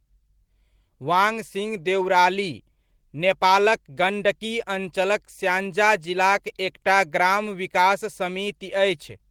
वाङसिङ देउराली, नेपालक गण्डकी अञ्चलक स्याङ्जा जिलाक एकटा ग्राम विकास समिति अछि।